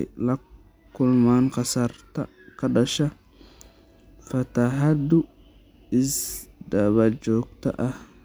la kulmaan khasaare ka dhashay fatahaado isdaba joog ah.